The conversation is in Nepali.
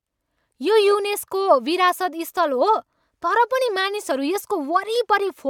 यो युनेस्को विरासत स्थल हो तर पनि मानिसहरू यसको वरिपरि